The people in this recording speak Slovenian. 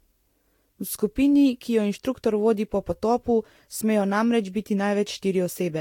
V skupini, ki jo inštruktor vodi pri potopu, smejo namreč biti največ štiri osebe.